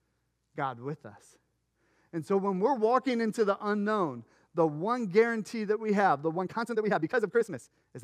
God with us. And so when we're walking into the unknown, the one guarantee that we have, the one constant that we have because of Christmas is that